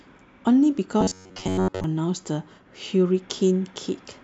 only because they cannot pronounce the hurricane kick